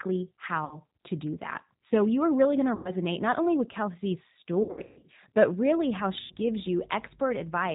how to do that. So you are really going to resonate not only with Kelsey's story, but really how she gives you expert advice